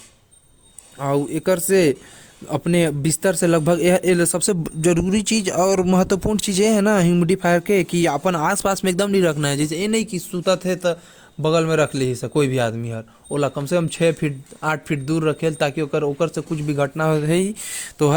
कर सकत